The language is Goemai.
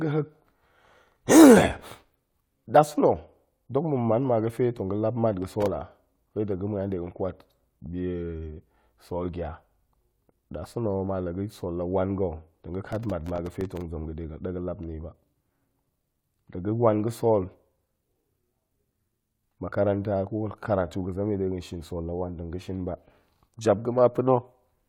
ga̱ hek nasa̱na̱ dok ma̱ man ma fe tong ga̱ lap mat ga̱ sool a, ɗe tong ga̱ ma̱an de nkwa t sool gya. nasa̱na̱ ma la ga̱, sool la wan ga̱ tong ga̱ kat mat ma ga̱fe tong zem ga̱ de ga̱fe ɗe ga̱ lap ni ba. la ga̱ wan ga̱ sool, makaranta ko karatu ga̱ zem i de ga̱n shin, sool la wan tong ga̱ shin ba. jap ga̱ ma pa̱no,